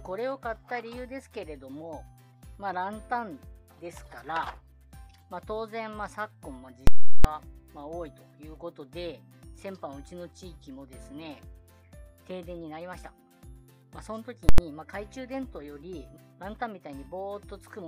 これを買った理由ですけれども、まあ、ランタンですから、まあ、当然、まあ、昨今、ま地が、ま多いということで、先般うちの地域もですね、停電になりました。まあ、その時に、ま懐中電灯よりランタンみたいにぼーっとつくも